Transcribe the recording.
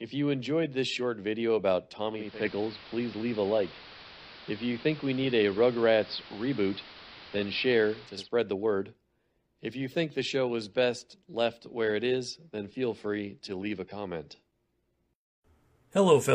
If you enjoyed this short video about Tommy Pickles, please leave a like. If you think we need a Rugrats reboot, then share to spread the word. If you think the show was best left where it is, then feel free to leave a comment. Hello,